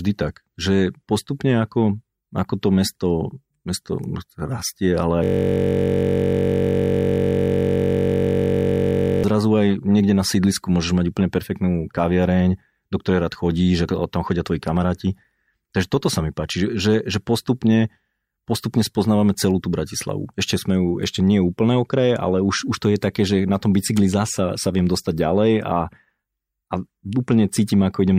vždy tak, že postupne ako, ako to mesto, mesto rastie, ale zrazu aj niekde na sídlisku môžeš mať úplne perfektnú kaviareň, do ktorej rád chodí, že tam chodia tvoji kamaráti. Takže toto sa mi páči, že, že postupne, postupne spoznávame celú tú Bratislavu. Ešte sme ju, ešte nie úplné okraje, ale už, už to je také, že na tom bicykli zasa sa viem dostať ďalej a, a úplne cítim, ako idem